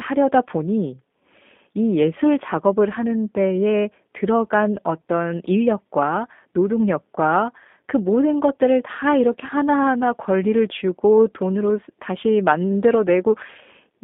하려다 보니 이 예술 작업을 하는 데에 들어간 어떤 인력과 노동력과 그 모든 것들을 다 이렇게 하나하나 권리를 주고 돈으로 다시 만들어내고